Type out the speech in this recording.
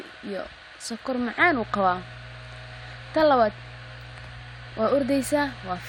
iyo sokor macan u qaba, tan labad waa ordeysa wad